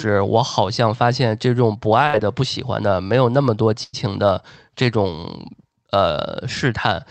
是我好像发现这种不爱的、不喜欢的、没有那么多激情的这种呃试探，